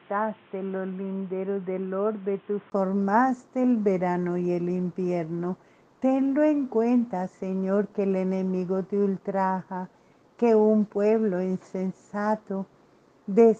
plantaste los linderos del orbe, tú formaste el verano y el invierno. Tenlo en cuenta, Señor, que el enemigo te ultraja, que un pueblo insensato